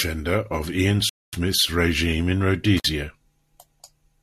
defender of Ian Smith's regime in Rhodesia.